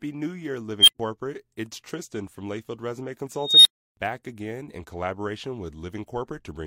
New Year, Living Corporate. It's Tristan from Layfield Resume Consulting, back again in collaboration with Living Corporate to bring